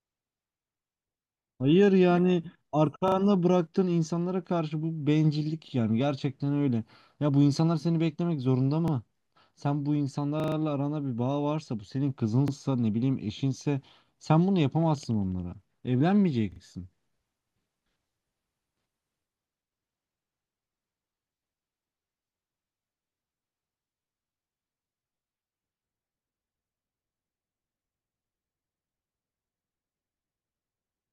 Hayır yani arkanda bıraktığın insanlara karşı bu bencillik yani gerçekten öyle. Ya bu insanlar seni beklemek zorunda mı? Sen bu insanlarla arana bir bağ varsa bu senin kızınsa ne bileyim eşinse sen bunu yapamazsın onlara. Evlenmeyeceksin.